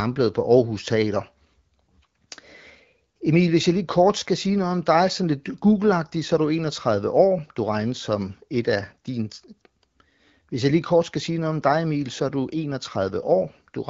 på Aarhus Teater. Emil, hvis jeg lige kort skal sige noget om dig, sådan lidt google så er du 31 år. Du regnes som et af din... Hvis jeg lige kort skal sige noget om dig, Emil, så er du 31 år. Du